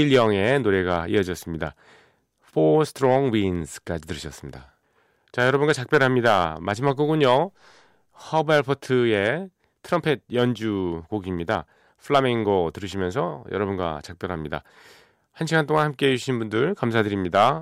영의 노래가 이어졌습니다. Four Strong Winds까지 들으셨습니다. 자 여러분과 작별합니다. 마지막 곡은요. 허브 알퍼트의 트럼펫 연주 곡입니다. 플라밍고 들으시면서 여러분과 작별합니다. 한 시간 동안 함께 해주신 분들 감사드립니다.